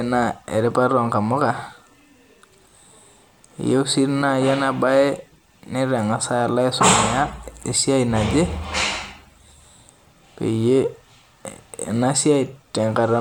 naa eripata onkamuka, eyieu si nai enabae nitang'asa alo aisimia esiai naje, peyie enasiai tenkata